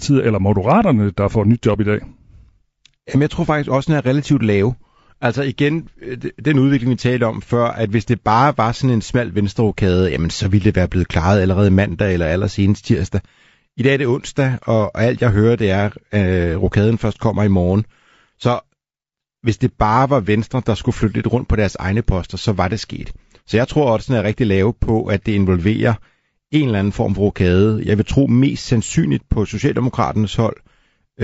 eller Moderaterne, der får et nyt job i dag? Jamen, jeg tror faktisk, også er relativt lave. Altså igen, øh, den udvikling, vi talte om før, at hvis det bare var sådan en smal venstreokade, jamen så ville det være blevet klaret allerede mandag eller allersenest tirsdag. I dag er det onsdag, og alt jeg hører, det er, at øh, rokaden først kommer i morgen. Så hvis det bare var Venstre, der skulle flytte lidt rundt på deres egne poster, så var det sket. Så jeg tror, at det er rigtig lave på, at det involverer en eller anden form for rokade. Jeg vil tro mest sandsynligt på Socialdemokraternes hold,